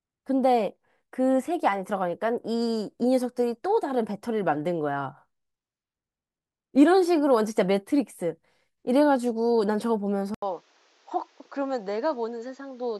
근데 그 세계 안에 들어가니까 이, 이 녀석들이 또 다른 배터리를 만든 거야. 이런 식으로 완전 진짜 매트릭스. 이래가지고 난 저거 보면서 헉, 그러면 내가 보는 세상도